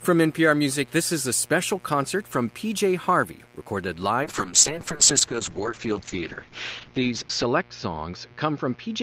From NPR Music, this is a special concert from PJ Harvey, recorded live from San Francisco's Warfield Theater. These select songs come from PJ